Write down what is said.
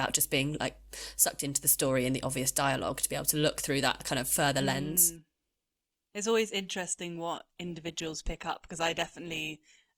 without just being like sucked into the story and the obvious dialogue to be able to look through that kind of further lens. Mm. It's always interesting what individuals pick up because I definitely